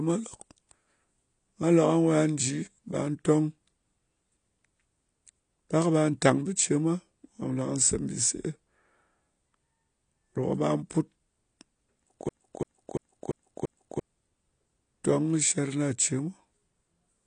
mwa lok. Nga lòk nga wa ji ɓa tong. Pak ɓa tang bɨ ce mwa, ɓa lok ɓa se mbise. Lok ɓa put kwa tong kɨ sher na ce mwa.